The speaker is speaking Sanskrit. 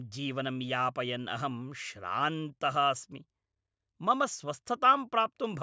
जीवनं यापयन् अहं श्रान्तः अस्मि। मम स्वस्थतां प्राप्तुं